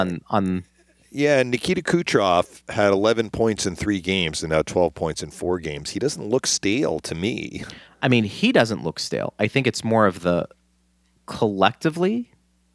on on yeah, Nikita Kucherov had 11 points in three games and now 12 points in four games. He doesn't look stale to me. I mean, he doesn't look stale. I think it's more of the collectively.